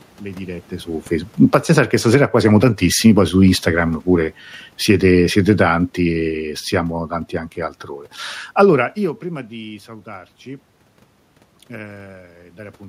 le dirette su Facebook. Pazzesco perché stasera qua siamo tantissimi, poi su Instagram pure siete, siete tanti e siamo tanti anche altrove. Allora, io prima di salutarci, eh, dare